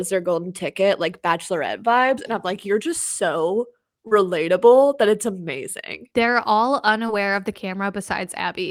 is their golden ticket like bachelorette vibes and i'm like you're just so relatable that it's amazing they're all unaware of the camera besides abby